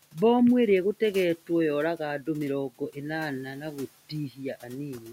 Bomu rĩa gutegwa rioraga andũ mĩrongo ĩnana nagũtihia anini